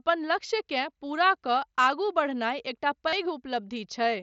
अपन लक्ष्यकेँ पूरा कऽ आगू बढ़नाय एकटा पैघ उपलब्धि छै।